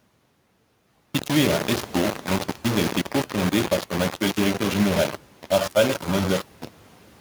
Située à Espoo, l'entreprise a été co-fondée par son actuel directeur général, Rafal Modrzewski.